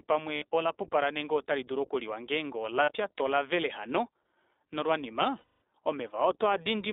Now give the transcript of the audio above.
pamwe ola pupala nenge ota lidulu okuliwa ngeenge olaya tolavele hano nolwanima omeva oo otwaa dindimo